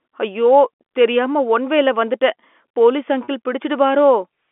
ஐயோ, தெரியாம ஒன்வேயில வந்துட்டேன், போலீஸ் அங்கிள் பிடிச்சிடுவாரோ.